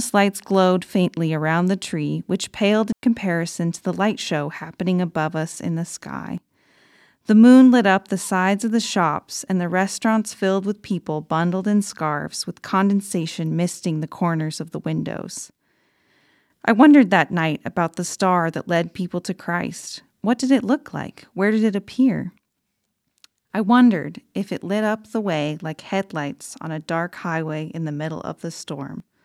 lights glowed faintly around the tree, which paled in comparison to the light show happening above us in the sky. The moon lit up the sides of the shops and the restaurants filled with people bundled in scarves, with condensation misting the corners of the windows. I wondered that night about the star that led people to Christ. What did it look like? Where did it appear? I wondered if it lit up the way like headlights on a dark highway in the middle of the storm